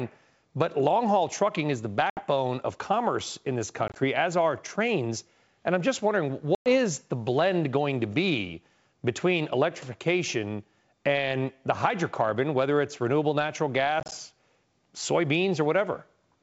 but long haul trucking is the backbone of commerce in this country, as are trains. And I'm just wondering what is the blend going to be between electrification and the hydrocarbon, whether it's renewable natural gas, soybeans or whatever?